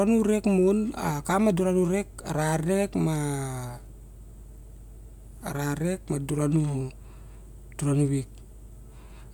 nu rek mon a kama dura nu rek ara rek ma ara rek ma duranu wik